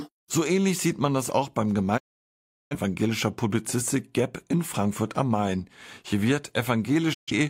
So ähnlich sieht man das auch beim evangelischer Publizistik GAP in Frankfurt am Main. Hier wird evangelisch.de